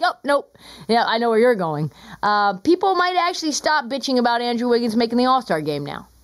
yep, oh, nope, yeah, I know where you're going. Uh, people might actually stop bitching about Andrew Wiggins making the All Star game now.